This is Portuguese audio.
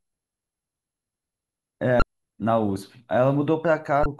É, na USP. Aí ela mudou pra cá